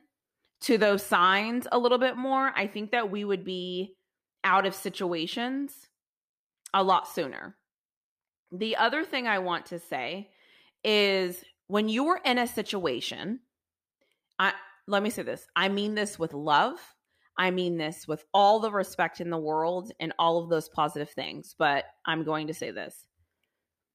to those signs a little bit more, I think that we would be out of situations a lot sooner. The other thing I want to say is when you're in a situation, I let me say this. I mean this with love. I mean this with all the respect in the world and all of those positive things, but I'm going to say this.